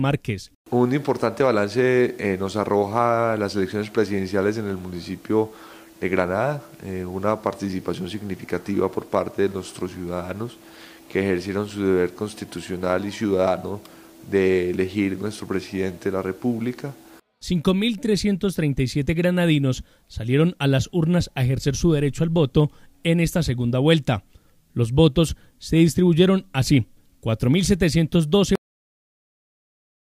Márquez. Un importante balance eh, nos arroja las elecciones presidenciales en el municipio de Granada, eh, una participación significativa por parte de nuestros ciudadanos que ejercieron su deber constitucional y ciudadano de elegir nuestro presidente de la República. 5.337 granadinos salieron a las urnas a ejercer su derecho al voto en esta segunda vuelta. Los votos se distribuyeron así, 4.712